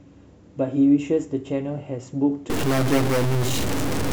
but he wishes the channel has booked larger venues